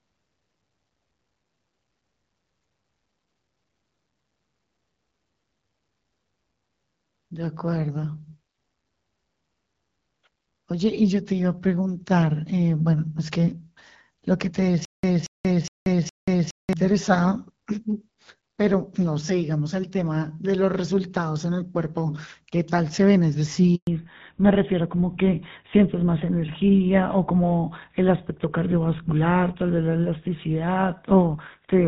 De acuerdo. Oye, y yo te iba a preguntar, eh, bueno, es que lo que te decía, interesaba. Pero no sé, digamos el tema de los resultados en el cuerpo, ¿qué tal se ven? Es decir, me refiero como que sientes más energía o como el aspecto cardiovascular, tal vez la elasticidad o te